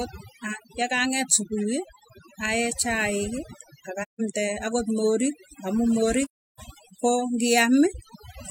a yekang'eet supui, ae chaiki akamde akot morik amu moriki koo ngiami